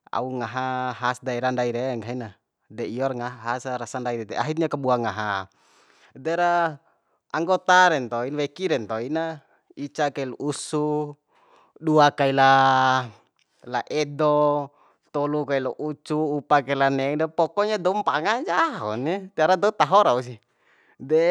au ngaha has daerah ndai re nggahi na deiyor ngaha hasa rasa ndai de ahirnya kabua ngaha dera anggota re ntoin weki re ntoi na ica kail usu dua kaila la edo tolu kaila ucu upa kai la ne pokonya doum mpanga ncau ni tiara dou taho rau sih de